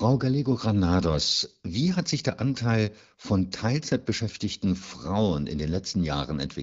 Frau Gallego Granados, wie hat sich der Anteil von Teilzeitbeschäftigten Frauen in den letzten Jahren